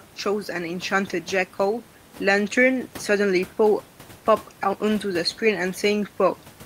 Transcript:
shows an enchanted Jack-o'-lantern suddenly pop onto the screen saying Boo!